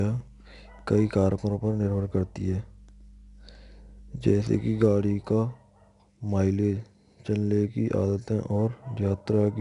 kayi karko par nirbhar krti h jaise ki gadi ka miylage chalne ki adat h aur yatra ki